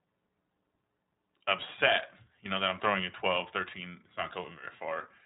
upset, you know, that I'm throwing a 12, 13, it's not going very far.